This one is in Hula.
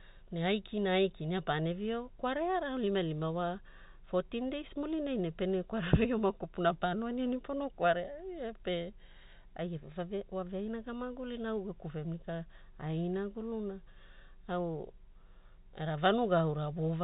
Ne aikina ne aikina ia paena vio kwareara aunilimalima wa fotin deis mulinai ne pene kwarea arigioma kwapuna pano aniani pono kwarea ai voveaina gamagulina au geku familika ai e inaguluna au era vanuga aura vovagi